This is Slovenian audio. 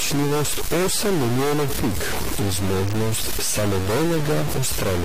ločljivost osem milijonov pik in zmožnost samodejnega ostrenja.